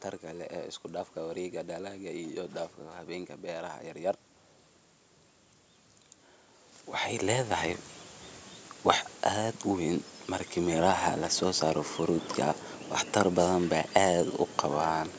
waxtarka leh ee isku Dhafka wareegga dalagga iyo isku dhafka hababka beeraha yaryar, wexeey ledahay, waax aad u weeyn, marki lasosaro miraaha fruit ka waxtar bathan bee aad uqawaan.